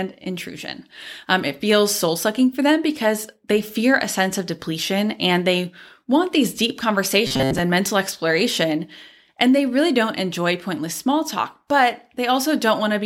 intrusion. Um, it feels soul sucking for them because they fear a sense of depletion and they want these deep conversations and mental exploration and they really don't enjoy pointless small talk, but they also don't want to